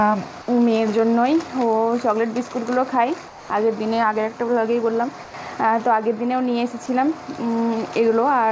মেয়ের জন্যই ও চকলেট বিস্কুটগুলো খাই আগের দিনে আগের একটা ব্লগেই বললাম তো আগের দিনেও নিয়ে এসেছিলাম এগুলো আর